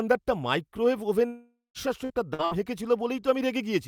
দোকানদারটা microwave ওভেনের অবিশ্বাস্য একটা দাম হেঁকেছিল বলেই তো আমি রেগে গেছিলাম।